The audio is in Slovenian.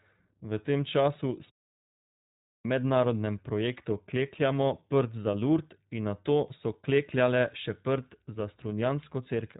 V tem času mednarodnem projektu Klekljamo prt za Lurd in nato so klekljale še prt za strunjansko cerkev.